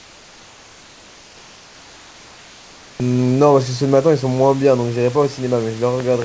Hmm, Non, parce que ceux de matin, ils sont moins bien, donc j'irai pas au cinéma, mais je les regarderai